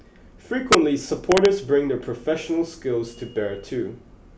frequently supporters bring their professional skills to bear too